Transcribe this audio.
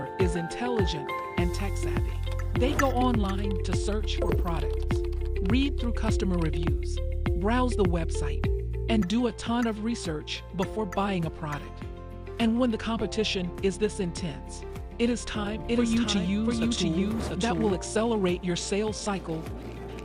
is intelligent and tech savvy. They go online to search for products, read through customer reviews, browse the website, and do a ton of research before buying a product. And when the competition is this intense, it is time for you to use a tool that will accelerate your sales cycle